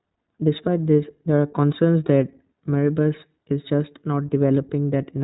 despite this there are concerns that Mauritius is just not developing that